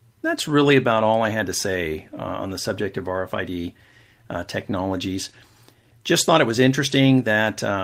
That's really about all I had to say uh, on the subject of RFID uh, technologies. Just thought it was interesting that uh,